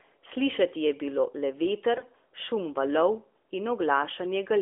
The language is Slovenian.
Slišati je bilo le veter, šum valov in oglašanje